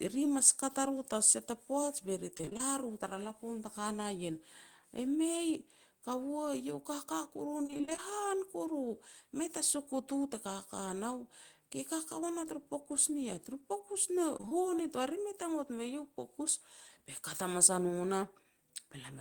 eri mas kat a ro tan ta sia ta poaj be ri te la ro tara lapun te ka na ien. "E mei kaua, eiau e kaka kuru ni lehan kuru, mei ta sukut u te kaka nau. Ke kaka ua na turu pokus ni yah. U pokus ne heh nitoa, ri mei ta ngot me iau u pokus. Be kat hamas a no nah, be lam